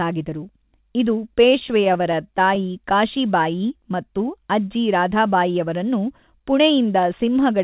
ಸಾಗಿದರು, ಇದು ಪೇಷ್ವೆಯವರ ತಾಯಿ ಕಾಶಿಬಾಯಿ ಮತ್ತು ಅಜ್ಜಿ ರಾಧಾಬಾಯಿಯವರನ್ನು ಪುಣೆಯಿಂದ ಸಿಂಹಗಡಕ್ಕೆ